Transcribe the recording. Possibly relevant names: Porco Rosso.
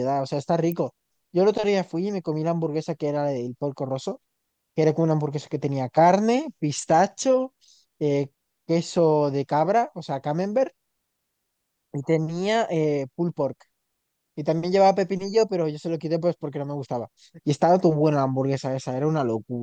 variedad, o sea, está rico. Yo el otro día fui y me comí la hamburguesa que era el Porco Rosso, que era como una hamburguesa que tenía carne, pistacho, eh, queso de cabra, o sea, camembert, y tenía eh, pulled pork. Y también llevaba pepinillo, pero yo se lo quité pues porque no me gustaba. Y estaba tan buena la hamburguesa esa, era una locura.